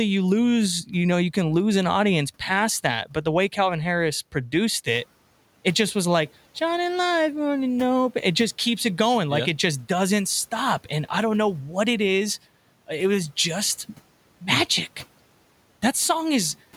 you lose. You know, you can lose an audience past that, but the way Calvin Harris produced it. It just was like shining light on an open. It just keeps it going, like yeah. it just doesn't stop. And I don't know what it is. Uh, it was just magic. That song is